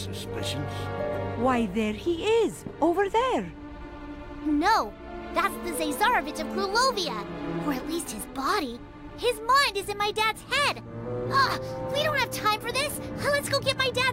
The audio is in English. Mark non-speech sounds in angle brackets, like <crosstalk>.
suspicions. Why, there he is, over there. No, that's the Zazarovich of Grulovia. Or at least his body. His mind is in my dad's head. Ugh, we don't have time for this. <laughs> Let's go get my dad's